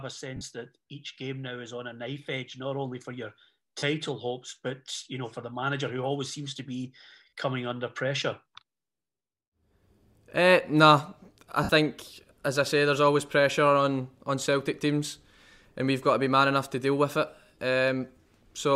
a sense that each game now is on a knife edge, not only for your title hopes, but you know, for the manager who always seems to be coming under pressure? Uh, nah, I think as I say, there's always pressure on on Celtic teams, and we've got to be man enough to deal with it. Um, so